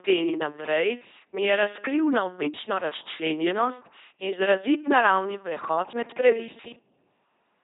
steni naprej mi je razkril navpično razčlenjenost, izrazit naravni prehod med previsi.